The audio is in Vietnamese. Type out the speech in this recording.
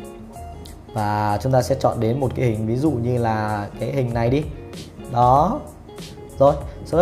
và chúng ta sẽ chọn đến một cái hình ví dụ như là cái hình này đi đó rồi sau